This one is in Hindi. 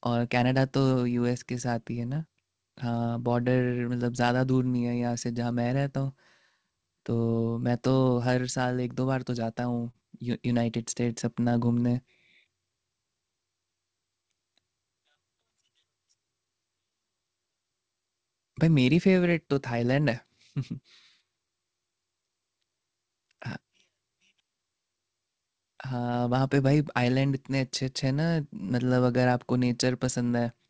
और कनाडा तो यूएस के साथ ही है ना हाँ बॉर्डर मतलब ज़्यादा दूर नहीं है यहाँ से जहाँ मैं रहता हूँ तो मैं तो हर साल एक दो बार तो जाता हूँ यू, यूनाइटेड स्टेट्स अपना घूमने भाई मेरी फेवरेट तो थाईलैंड है हाँ हाँ, वहाँ पे भाई आइलैंड इतने अच्छे अच्छे हैं ना मतलब अगर आपको नेचर पसंद है